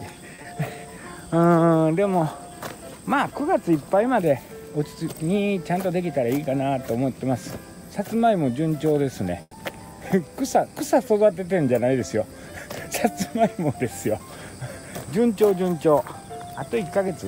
うんでもまあ9月いっぱいまで落ち着きにちゃんとできたらいいかなと思ってますさつまいも順調ですね草草育ててんじゃないですよさつまいもですよ順調順調あと1ヶ月